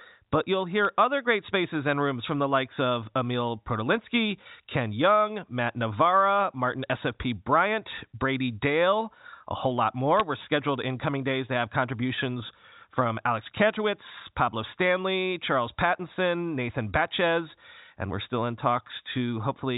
but you'll hear other great spaces and rooms from the likes of Emil Protalinski, Ken Yeung, Matt Navarra, Martin SFP Bryant, Brady Dale, a whole lot more. We're scheduled in coming days to have contributions from Alex Kantrowitz, Pablo Stanley, Charles Pattinson, Nathan Baschez, and we're still in talks to hopefully